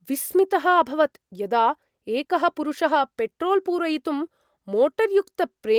विस्मितः अभवत् यदा एकः पुरुषः पेट्रोल्पूरयितुं मोटर्युक्तप्रेङ्खया